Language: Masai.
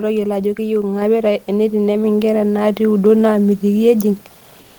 tayiolo ajo iyieu; ng'apeta, eneti nemeng'era neeta udot naamitiki eejing'